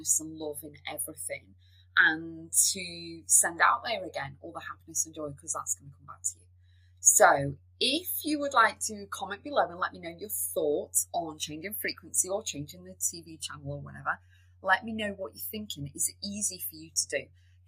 and love in everything and to send out there again all the happiness and joy because that's going to come back to you so if you would like to comment below and let me know your thoughts on changing frequency or changing the TV channel or whatever, let me know what you're thinking. Is it easy for you to do?